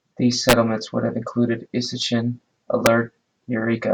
These settlements would have included Isachsen, Alert, Eureka,